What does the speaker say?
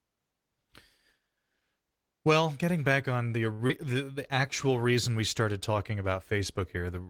Well, getting back on the, the, the actual reason we started talking about Facebook here, the